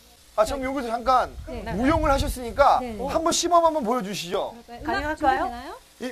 아, 참 네. 여기서 잠깐 네. 네. 무용을 하셨으니까 한번 시범 한번 보여주시죠. 가능할까요? 이